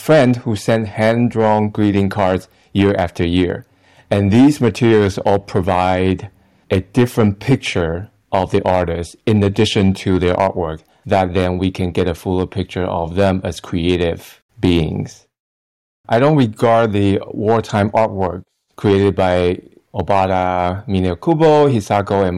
friend who sent hand drawn greeting cards year after year. And these materials all provide a different picture of the artist in addition to their artwork that then we can get a fuller picture of them as creative beings. I don't regard the wartime artwork created by Obata, Mine Okubo, Hisako, and